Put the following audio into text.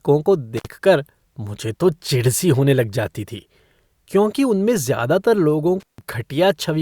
को देखकर मुझे तो चिढ़ सी होने लग जाती थी, क्योंकि उनमें ज़्यादातर लोगों घटिया छवि